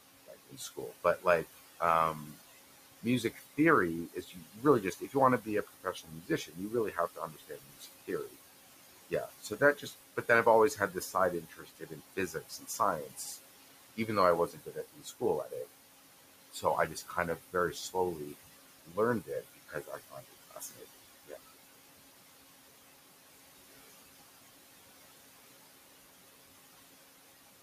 like in school, but like um, music theory is you really just if you want to be a professional musician, you really have to understand music theory. Yeah, so that just but then I've always had this side interested in physics and science, even though I wasn't good at in school at it. So I just kind of very slowly learned it because I find it fascinating. Yeah.